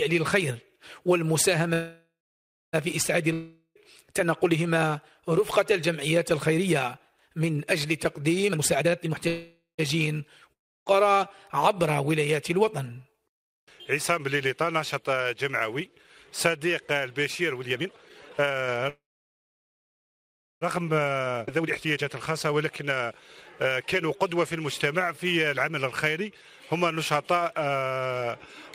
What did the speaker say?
الخير والمساهمة في إسعاد تنقلهما رفقة الجمعيات الخيرية من أجل تقديم المساعدات للمحتاجين والفقراء عبر ولايات الوطن عصام بليليطة ناشط جمعوي صديق البشير واليمين آه، رغم آه، ذوي الاحتياجات الخاصة ولكن آه، كانوا قدوة في المجتمع في العمل الخيري هما نشطاء